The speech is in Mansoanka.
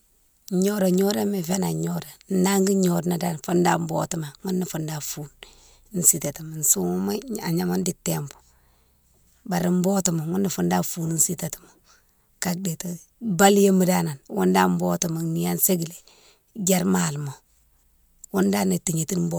Gnodon gnodon ma fénan an gnoda, nangui gnode na dane foune dane botima younné foune dane foune sitatima, soughouma agnama dike tempo bari botima founné foune dane foune sitatima ka déti. Baliyoma dane ghounne dane botouma niha sékile djiére malima, wounne dane tignétini